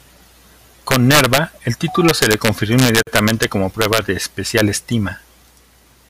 Con Nerva, el título se le confirió inmediatamente, como prueba de especial estima.